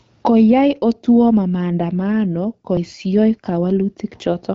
Koyai Otuoma maandamano koesyoi kawalutik choto